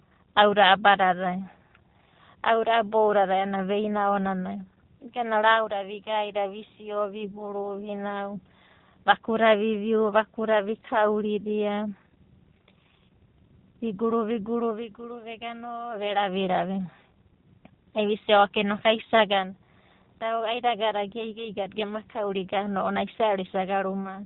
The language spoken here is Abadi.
auda abadadai. Aduda a'ada boudadai a'ana veina aonanai. Igana r'ava a'a auda vigaida visio, viguru, vinau, vakuda viviu vakuda vikauridia, viguru viguru viguru vegano ve raviravi, ai visia okei inoku ai isagana. Da ogu aidagada, geigeigada gema kauriga a'ana ounanai ai isaga rumana.